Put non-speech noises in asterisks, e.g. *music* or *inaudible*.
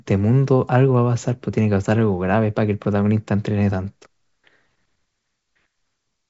este mundo algo va a pasar, pues tiene que pasar algo grave para que el protagonista entrene tanto. *laughs*